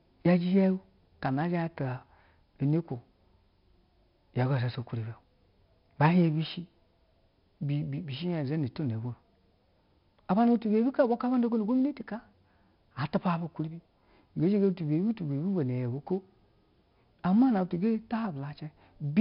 yaji yeu kana aza yata nico yeu ga zha sha ukuribi o ba hien bishi, bishi hien bu izha ɛnana to ni na gogo. A na butu bu yabi kaa ibwa kaa nda ugondu gomine tu kaa a ti para bu ukuribi gon zhegeni butu bu yebi, butu yebi vwa ime yeu ko ama ine butu keye ta hwayi bu lace